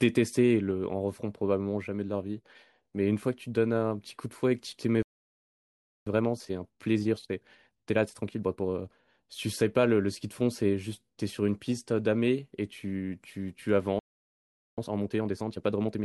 détesté et le, en referont probablement jamais de leur vie. Mais une fois que tu te donnes un petit coup de fouet et que tu t'y vraiment, c'est un plaisir t'es là, t'es tranquille. Bon, pour, euh, si tu sais pas, le, le ski de fond, c'est juste, t'es sur une piste damée et tu, tu, tu avances en montée, en descente. Il n'y a pas de remontée